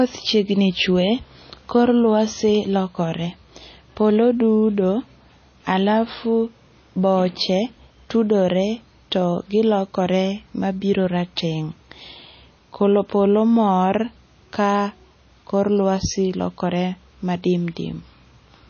koth chiegni chwe, kor lwasi lokore, polo dudo alafu boche tudore to gi lokore mabiro rateng', kolo polo mor ka kor lwasi lokore madim dim